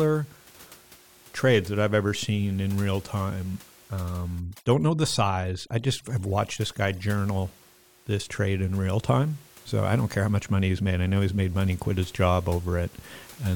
trades that I've ever seen in real time. Um, don't know the size. I just have watched this guy journal this trade in real time. So I don't care how much money he's made. I know he's made money, quit his job over it in